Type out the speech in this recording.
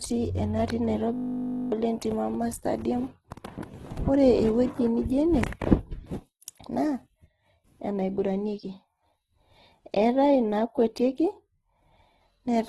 natii enatii nairobi Ole ntimama stadium ore ewueji nijio ene naa enaiguranieki eetae inakuetieki neetae